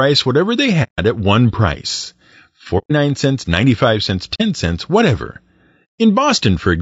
price whatever they had at one price 49 cents, 95 cents, 10 cents, whatever. In Boston, for